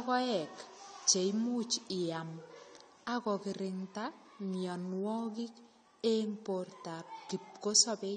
logoek che imuch iam ak kokirinda mianwogik eng bortab kipkosobei